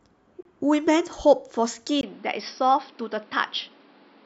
women hope for skin that is soft to the touch